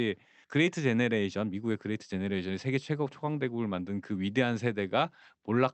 그레이트 제네레이션, 미국의 그레이트 제네레이션이 세계 최고 초강대국을 만든 그 위대한 세대가 몰락하는